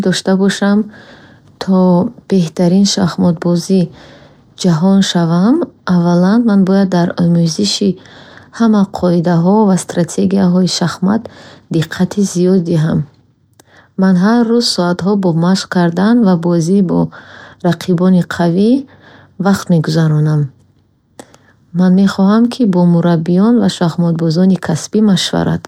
дошта бошам, то беҳтарин шахматбоззан дар ҷаҳон шавам, аввалан ман бояд ба омӯзиши ҳама қоидаҳо ва стратегияҳои шахмат диққати зиёд диҳам. Ман ҳар рӯз соатҳо бо машқ кардан ва бозӣ бо рақибони қавӣ вақт мегузаронам. Ман мехоҳам, ки бо мураббиён ва шахматбозони касбӣ машварат